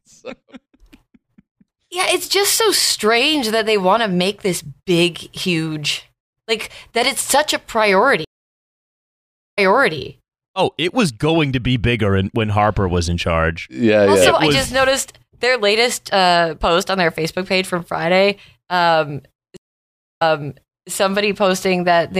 so. Yeah, it's just so strange that they want to make this big, huge, like that it's such a priority. Oh, it was going to be bigger in, when Harper was in charge. Yeah. Also, yeah. I was... just noticed their latest uh, post on their Facebook page from Friday. Um, somebody posting that they